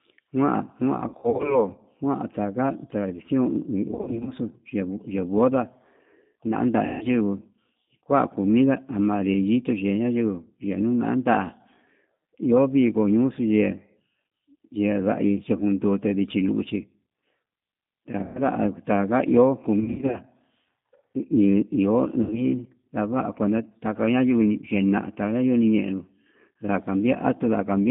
kuan kuan kolo kuan ndaga tradición nio niuxu yenguo, ye'e boda nanda nayinguu kua comida amarillito yeña yuu, yeun nanda iho viko ñuxu ye'e yenda iin chinundute hí chiluchi tanga nda'a tanga iho comida iho unii ndava'a taka ña'a yunii yena kaya yeñuñe, nda cambiar atundu nda cambiar